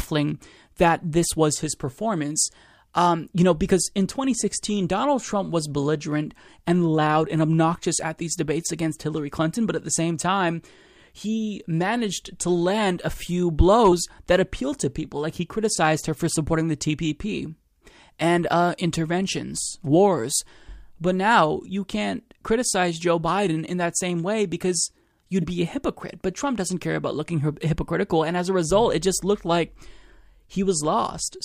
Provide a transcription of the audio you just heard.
baffling that this was his performance. Um, you know, because in 2016, Donald Trump was belligerent and loud and obnoxious at these debates against Hillary Clinton, but at the same time, he managed to land a few blows that appealed to people. Like he criticized her for supporting the TPP and uh, interventions, wars. But now you can't criticize Joe Biden in that same way because you'd be a hypocrite. But Trump doesn't care about looking hypocritical. And as a result, it just looked like he was lost.